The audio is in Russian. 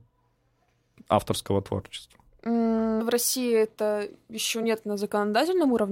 авторского творчества? Мне в России это еще нет на законодательном уровне,